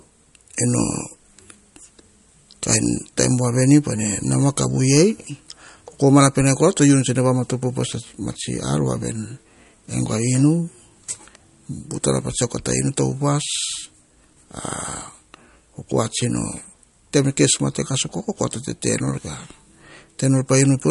kain taim voa veni, ene noma pa vui ei kokoma pene kora to u tsene vama topo a ma tsi ar voa veni ega inu, butara tsiako ta inu na upas ko kua tsino, taim tsene kes mate kas nu, o kua to tete nor tete nor ka, tete nor pa inu peor